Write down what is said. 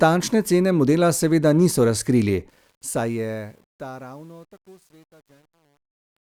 Natančne cene modela seveda niso razkrili, saj je ta ravno tako sveta džentelmenska stvar